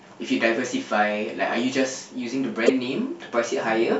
if you diversify like are you just using the brand name to price it higher